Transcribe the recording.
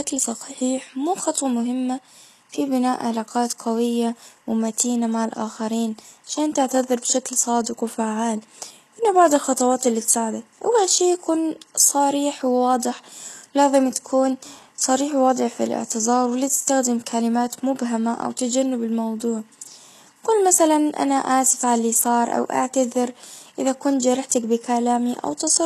بشكل صحيح مو خطوة مهمة في بناء علاقات قوية ومتينة مع الاخرين عشان تعتذر صادق وفعال في بعض الخطوات اللي تساعدك أول شي يكون صريح وواضح و لازم تكون صريح وواضح في الاعتذار ولا تستخدم كلمات مبهمة او تجنب الموضوع قل مثلًا أنا أسف على اللي صار أو اعتذرإذا كنت جرحتك بكلامي أو